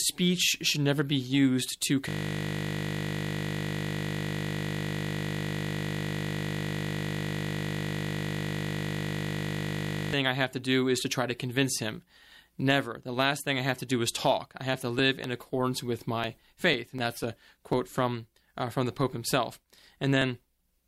speech should never be used to thing I have to do is to try to convince him. Never. The last thing I have to do is talk. I have to live in accordance with my faith. And that's a quote from, uh, from the Pope himself. And then